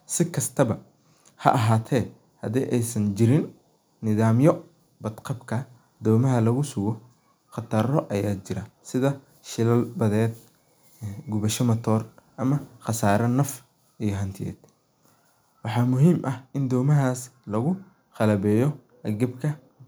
ha ahate hadii ee san jirin sidha shidan ee baded, waxaa muhiim ah